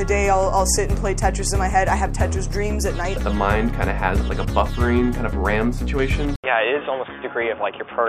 the day. I'll, I'll sit and play Tetris in my head. I have Tetris dreams at night. The mind kind of has like a buffering kind of RAM situation. Yeah, it is almost a degree of like you're programming